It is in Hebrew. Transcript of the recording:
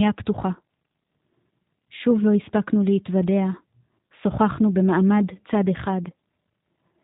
פתוחה. שוב לא הספקנו להתוודע, שוחחנו במעמד צד אחד.